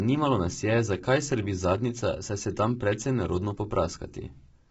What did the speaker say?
Zanimalo nas je, zakaj srbi zadnjica, saj se je tam precej nerodno popraskati.